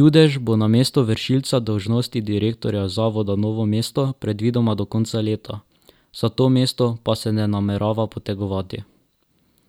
Judež bo na mestu vršilca dolžnosti direktorja Zavoda Novo mesto predvidoma do konca leta, za to mesto pa se ne namerava potegovati.